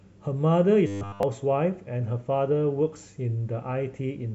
her mother is a housewife and her father works in the I T